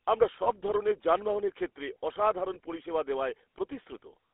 আমরা সব ধরনের যানবাহনের ক্ষেত্রে অসাধারণ পরিষেবা দেওয়ায় প্রতিশ্রুত।